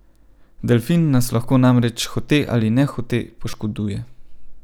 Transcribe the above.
Delfin nas lahko namreč hote ali nehote poškoduje.